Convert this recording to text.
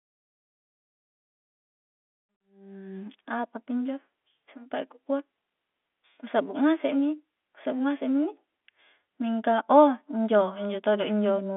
apa pinjo sumpae ku kua ku sakbu ngasek mi- ku sakbu ngasek mi inni mingka ouh injo-injo todo injo